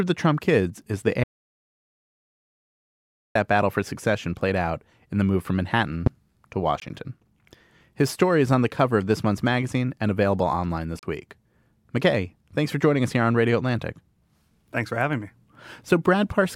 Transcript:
of the Trump kids is the that battle for succession played out in the move from Manhattan to Washington? His story is on the cover of this month's magazine and available online this week. McKay, thanks for joining us here on Radio Atlantic. Thanks for having me. So, Brad